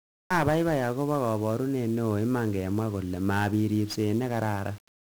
Nga abaibai akobo kaborunet neo iman kemwa kole mapit ripset ne kararan